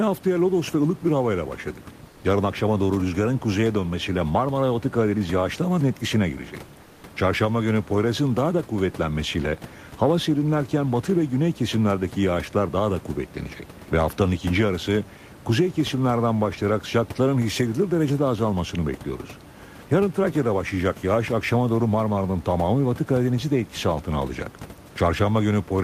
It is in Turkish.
haftaya lodos ve ılık bir havayla başladık. Yarın akşama doğru rüzgarın kuzeye dönmesiyle Marmara ve Batı Karadeniz yağışlı havanın etkisine girecek. Çarşamba günü Poyraz'ın daha da kuvvetlenmesiyle hava serinlerken batı ve güney kesimlerdeki yağışlar daha da kuvvetlenecek. Ve haftanın ikinci yarısı kuzey kesimlerden başlayarak sıcaklıkların hissedilir derecede azalmasını bekliyoruz. Yarın Trakya'da başlayacak yağış akşama doğru Marmara'nın tamamı ve Batı Karadeniz'i de etkisi altına alacak. Çarşamba günü